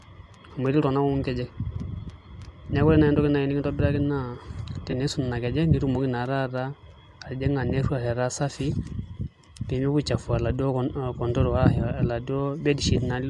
amu etii iltungana oongu nkejek neeku ore nai entoki nai nikintobiraki naa tenisuj Nena kejek nitumoki naa taata atijinga naa eruat etaa safii peemepuo aichafua kondoro arashu aladuo [sc]bedsheet